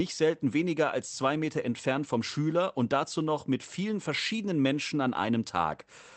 nicht selten weniger als zwei Meter entfernt vom Schüler und dazu noch mit vielen verschiedenen Menschen an einem Tag.